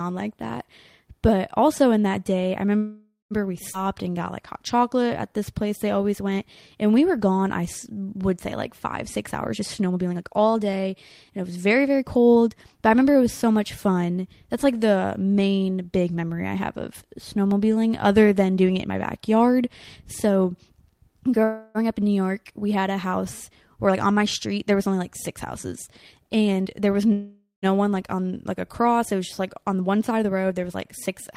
on like that. But also in that day, I remember we stopped and got like hot chocolate at this place they always went. And we were gone, I would say like five, six hours, just snowmobiling like all day. And it was very, very cold. But I remember it was so much fun. That's like the main big memory I have of snowmobiling, other than doing it in my backyard. So growing up in New York, we had a house or like on my street there was only like six houses and there was no one like on like a cross it was just like on one side of the road there was like six